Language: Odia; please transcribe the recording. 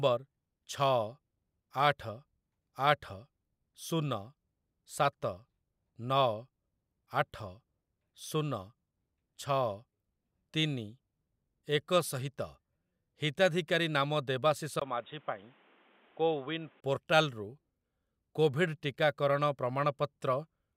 ନମ୍ବର ଛଅ, ଆଠ, ଆଠ, ଶୂନ, ସାତ, ନଅ, ଆଠ, ଶୂନ, ଛଅ, ତିନି, ଏକ ସହିତ ହିତାଧିକାରୀ ନାମ ଦେବାଶିଷ ମାଝୀ ପାଇଁ କୋୱିନ୍ ପୋର୍ଟାଲ୍‌ରୁ କୋଭିଡ୍ ଟିକାକରଣ ପ୍ରମାଣପତ୍ର